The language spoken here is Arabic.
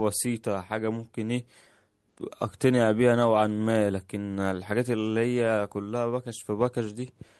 بسيطة حاجة ممكن ايه اقتنع بيها نوعا ما لكن الحاجات اللي هي كلها بكش في بكش دي